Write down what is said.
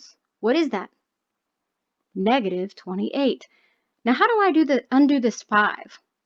what is that? Negative 28. Now, how do I do the, undo this 5?